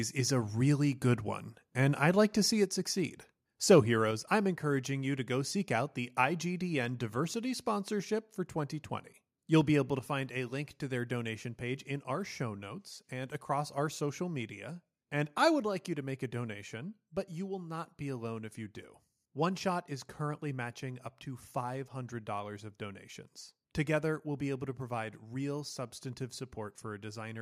is a really good one, and I'd like to see it succeed. So, heroes, I'm encouraging you to go seek out the IGDN Diversity Sponsorship for 2020. You'll be able to find a link to their donation page in our show notes and across our social media. And I would like you to make a donation, but you will not be alone if you do. One Shot is currently matching up to $500 of donations. Together, we'll be able to provide real substantive support for a designer